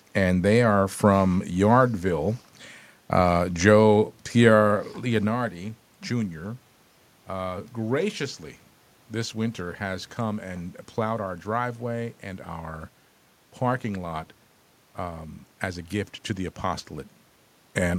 and they are from Yardville. Uh, Joe Pierre Leonardi Jr. Uh, graciously this winter has come and plowed our driveway and our parking lot um, as a gift to the apostolate. And